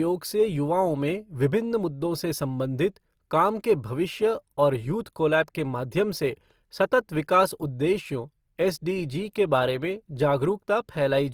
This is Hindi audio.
सहयोग से युवाओं में विभिन्न मुद्दों से संबंधित, काम के भविष्य और यूथ कोलैब के माध्यम से सतत विकास उद्देश्यों एसडीजी के बारे में जागरूकता फैलाई